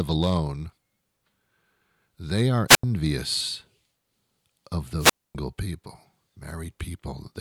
alone. They are envious of those single people, married people. They